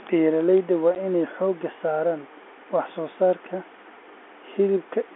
Beeralayda waa in ay xooga saaraan wax soo saarka hilibka